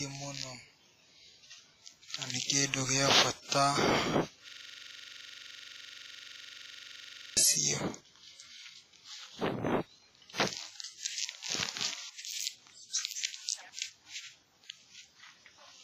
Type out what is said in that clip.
mũno na nĩ kĩndũ gĩa bata. nacio.